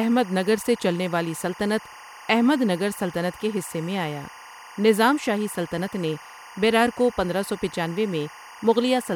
احمد نگر سے چلنے والی سلطنت احمد نگر سلطنت کے حصہ میں آیا نظام شاہی سلطنت نے بیرار کو پندرہ سوپچانوے میں مغلیہ